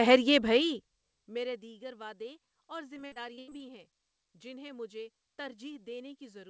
ٹھہریئے بھئی، میرے دیگر وعدے اور ذمہ داریاں بھی ہیں جنہیں مجھے ترجیح دینے کی